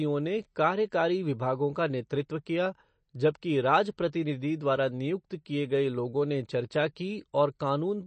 ने कार्यकारी विभागों का नेतृत्व किया, जबकि राजप्रतिनिधि द्वारा नियुक्त किए गए लोगों ने चर्चा की और कानून